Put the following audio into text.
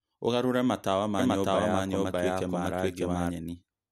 ũgarũre matawa ma nyũmba yakwa matuĩke ma rangi wa nyeni